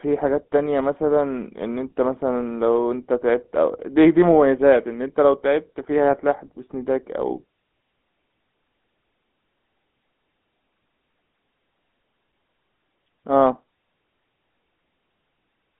في حاجات تانية مثلا ان انت مثلا لو انت تعبت او دي دي مميزات ان انت لو تعبت فيها هتلاحظ بسندك او اه